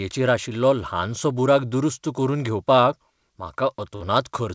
गाडयेचेर आशिल्लो ल्हानसो बुराक दुरुस्त करून घेवपाक म्हाका अतोनात खर्च